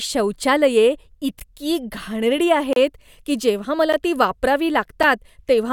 शौचालये इतकी घाणेरडी आहेत की जेव्हा मला ती वापरावी लागतात तेव्हा